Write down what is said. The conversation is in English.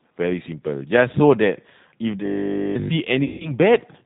very simple just so that if the I can see anything bad